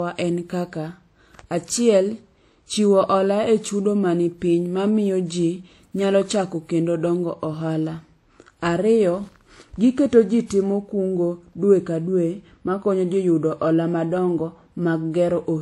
en kaka. Achiel, chiwo hola e chudo manipiny mamiyo ji nyalo chako kendo dongo ohala. Ariyo, giketo ji timo kungo dwe ka dwe makonyo ji yudo hola madongo mag gero